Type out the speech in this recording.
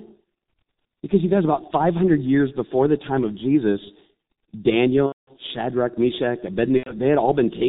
Because you guys, about 500 years before the time of Jesus, Daniel, Shadrach, Meshach, Abednego, they had all been